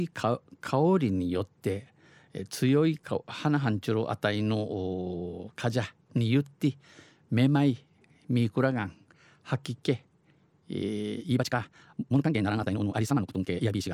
い香りによって強い花半中た値のおかじに言ってめまいみくらがん吐き気、えー、言いばちか物関係にならんあたりののありさまのことんけいやびいしが、